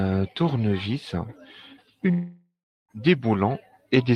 un tournevis, une des boulons et des